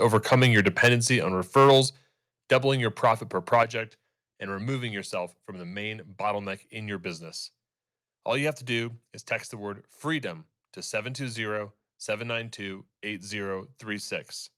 overcoming your dependency on referrals, doubling your profit per project, and removing yourself from the main bottleneck in your business. All you have to do is text the word freedom to 720 792 8036.